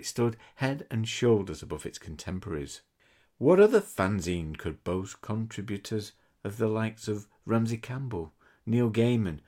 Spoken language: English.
stood head and shoulders above its contemporaries. What other fanzine could boast contributors of the likes of Ramsey Campbell, Neil Gaiman,